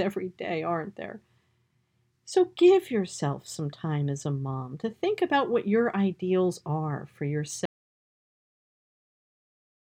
every day, aren't there? So give yourself some time as a mom to think about what your ideals are for yourself